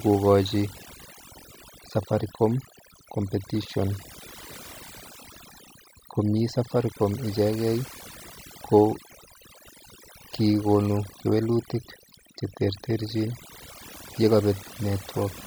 kikokochi safaricom competition komi safaricom ichegei ko kikonu kewelutik cheterter chin yekabet network